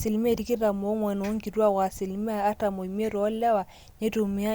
asilimia 24% oonkituaak o asilimia 45% oolewa neitumia